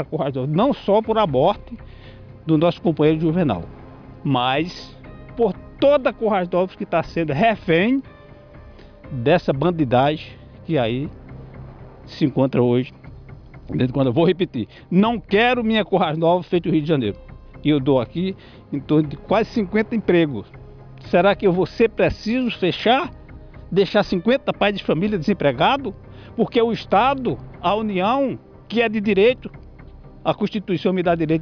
Corras não só por a morte do nosso companheiro Juvenal, mas por toda Corras Novas que está sendo refém dessa bandidagem que aí se encontra hoje. Desde quando eu vou repetir, não quero minha Corras Nova feita o Rio de Janeiro. E eu dou aqui em torno de quase 50 empregos. Será que eu vou ser preciso fechar? Deixar 50 pais de família desempregados? Porque o Estado, a União, que é de direito, a Constituição me dá direito